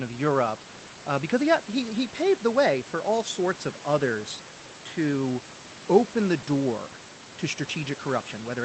of Europe, uh, because he, he, he paved the way for all sorts of others to open the door to strategic corruption, whether